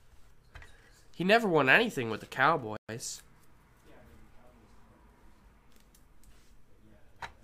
He never won anything with the Cowboys.